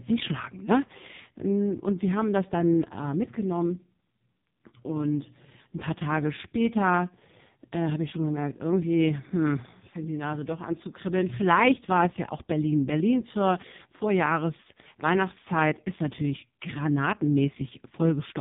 nicht schlagen. Ne? Ähm, und wir haben das dann äh, mitgenommen und ein paar Tage später äh, habe ich schon gemerkt, irgendwie hm, fängt die Nase doch an zu kribbeln. Vielleicht war es ja auch Berlin. Berlin zur Vorjahres-Weihnachtszeit ist natürlich granatenmäßig vollgestopft